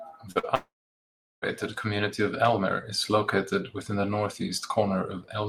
The unincorporated community of Elmer is located within the northeast corner of Elmer